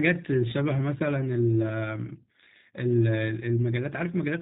حاجات شبه مثلا ال ال- المجلات عارف مجلات